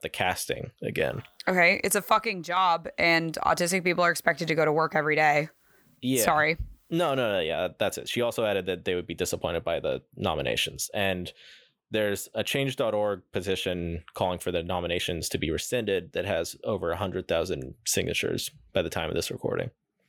the casting again. Okay. It's a fucking job, and autistic people are expected to go to work every day. Yeah. Sorry. No, no, no. Yeah, that's it. She also added that they would be disappointed by the nominations. And there's a change.org position calling for the nominations to be rescinded that has over 100,000 signatures by the time of this recording.